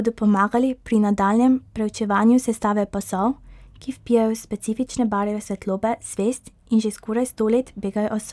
bodo pomagali pri nadaljnjem preučevanju sestave pasov, ki vpijajo specifične barve svetlobe zvezd in že skoraj sto let begajo